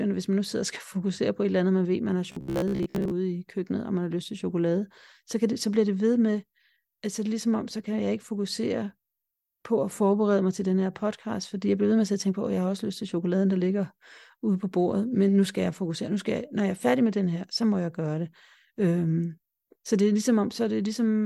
hvis man nu sidder og skal fokusere på et eller andet, man ved, man har chokolade liggende ude i køkkenet, og man har lyst til chokolade, så, kan det, så bliver det ved med, altså ligesom om, så kan jeg ikke fokusere på at forberede mig til den her podcast, fordi jeg bliver ved med at tænke på, at jeg har også lyst til chokoladen, der ligger ude på bordet, men nu skal jeg fokusere, nu skal jeg, når jeg er færdig med den her, så må jeg gøre det. Øhm, så det er ligesom om, så er det ligesom,